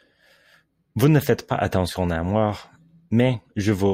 Vous ne faites pas attention à moi, mais je vous